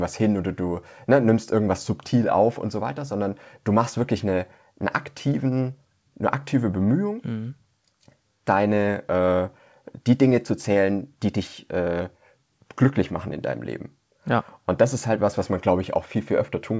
hin oder du ne, nimmst irgendwas subtil auf und so weiter, sondern du machst wirklich eine, eine, aktiven, eine aktive Bemühung, mhm. deine, äh, die Dinge zu zählen, die dich äh, glücklich machen in deinem Leben. Ja. Und das ist halt was, was man, glaube ich, auch viel, viel öfter tun